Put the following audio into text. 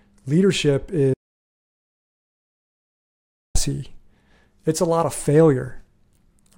Leadership is messy, it's a lot of failure,